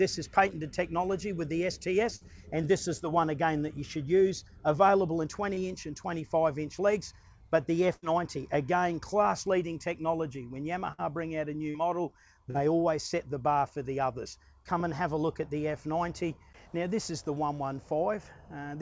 this is patented technology with the SDS, and this is the one again that you should use. Available in 20 inch and 25 inch legs, but the F90 again, class leading technology. When Yamaha bring out a new model, they always set the bar for the others. Come and have a look at the F90. Now this is the 115. Uh,